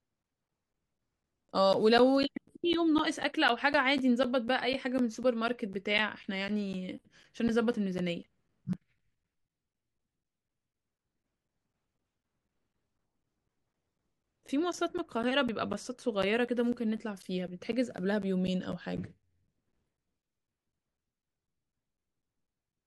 اه ولو يعني في يوم ناقص اكل او حاجه عادي نظبط بقى اي حاجه من السوبر ماركت بتاع احنا يعني عشان نظبط الميزانيه في مواصلات من القاهره بيبقى باصات صغيره كده ممكن نطلع فيها بتتحجز قبلها بيومين او حاجه